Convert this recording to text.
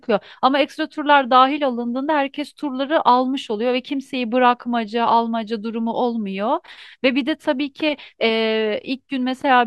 çıkıyor ama ekstra turlar dahil alındığında herkes turları almış oluyor ve kimseyi bırakmaca, almaca durumu olmuyor. Ve bir de tabii ki eee, ilk gün mesela